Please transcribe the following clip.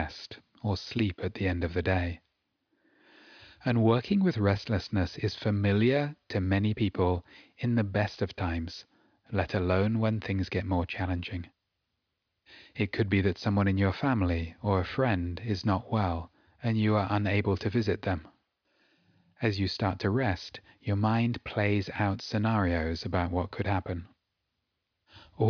rest or sleep at the end of the day. And working with restlessness is familiar to many people in the best of times, let alone when things get more challenging. It could be that someone in your family or a friend is not well and you are unable to visit them. As you start to rest, your mind plays out scenarios about what could happen. Or